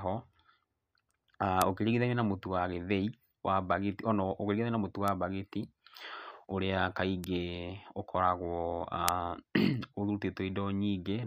ho. Ũkĩringithania na mũtu wa gĩthĩi, mbagiti ũrĩa kaingĩ ũkoragwo ũrutĩtwo indo nyingĩ